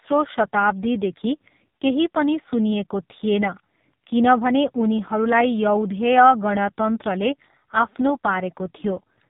शताब्दीदेखि केही पनि सुनिएको थिएन किनभने उनीहरूलाई यौधेय गणतन्त्रले आफ्नो पारेको थियो,